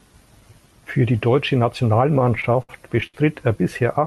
Für die Deutsche Nationalmannschaft bestritt er bisher